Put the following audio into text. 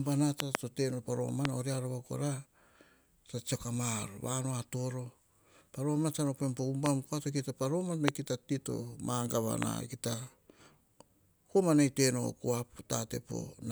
Naba nata to te nor pa romana oria rova kora, tsa tsiako a mar ar ya nao a toro, pa romana tsam op ubam kua kita romana kita ti to mogavana kita, kita koma itoi o kua, po tate po